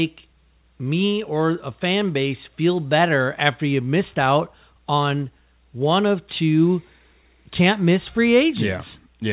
make me or a fan base feel better after you missed out on one of two can't miss free agents. Yeah. Yeah,